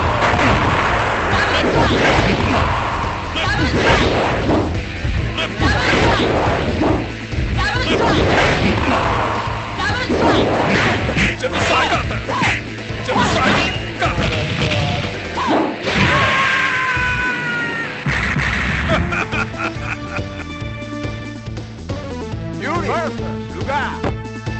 Double strike!